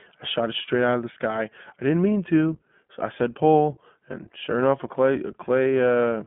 I shot it straight out of the sky. I didn't mean to. So I said pole, and sure enough, a clay, a clay, uh, I don't